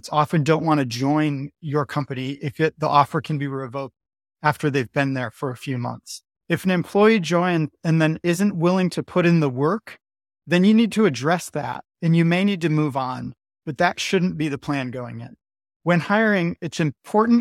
often don't want to join your company if it, the offer can be revoked after they've been there for a few months. If an employee joins and then isn't willing to put in the work, then you need to address that and you may need to move on, but that shouldn't be the plan going in. When hiring, it's important